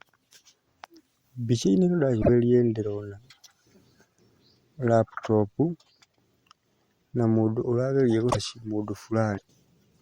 Mbica-inĩ ĩno ndacũthĩrĩria nĩndĩrona laptop u na mũndũ ũrageria gũcaci mũndũ burani.